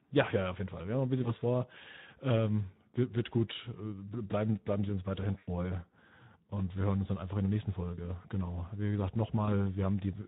Ja, ja, auf jeden Fall. Wir haben auch ein bisschen was vor. Ähm, wird, wird, gut. Äh, bleiben, bleiben Sie uns weiterhin treu. Und wir hören uns dann einfach in der nächsten Folge. Genau. Wie gesagt, nochmal, wir haben die äh,